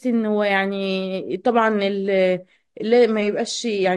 ان هو يعني طبعا ال لا ما يبقاش يعني